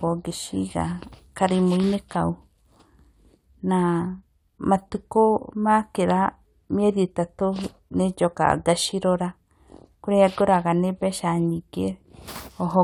ngĩciga karimũ-inĩ kau. Na matukũ makĩra mĩeri ĩtatũ nĩnjokaga ngacirora, kũrĩa ngoraga nĩ mbeca nyingĩ. Oho